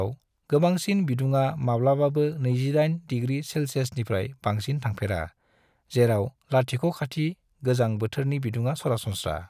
गोबांसिन बिदुङा माब्लाबाबो 28 डिग्री सेल्सियसनिफ्राय बांसिन थांफेरा जेराव लाथिख'खाथि गोजां बोथोरनि बिदुङा सरासनस्रा।